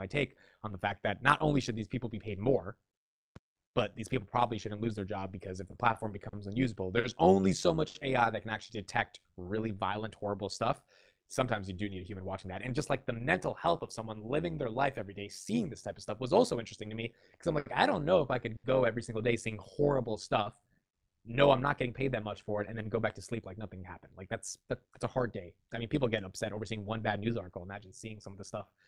my take on the fact that not only should these people be paid more, but these people probably shouldn't lose their job because if the platform becomes unusable, there's only so much AI that can actually detect really violent, horrible stuff. Sometimes you do need a human watching that. And just like the mental health of someone living their life every day seeing this type of stuff was also interesting to me because I'm like, I don't know if I could go every single day seeing horrible stuff no, I'm not getting paid that much for it, and then go back to sleep like nothing happened. Like that's that, that's a hard day. I mean, people get upset over seeing one bad news article. Imagine seeing some of the stuff